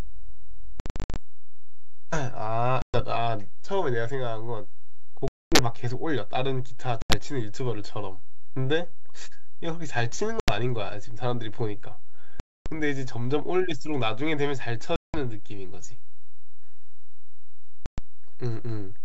아, 나 처음에 내가 생각한 건 곡들을 막 계속 올려. 다른 기타 잘 치는 유튜버들처럼. 근데 이게 그렇게 잘 치는 건 아닌 거야. 지금 사람들이 보니까. 근데 이제 점점 올릴수록 나중에 되면 잘 쳐지는 느낌인 거지. 응, 응.